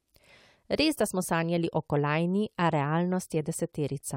Resda smo sanjali o kolajni, a realnost je deseterica.